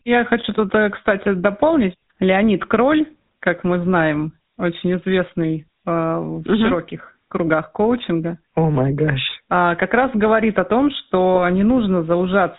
ну, я хочу тут, э, кстати, дополнить. Леонид Кроль, как мы знаем, очень известный э, в угу. широких кругах коучинга. О май гаш. А, как раз говорит о том, что не нужно заужаться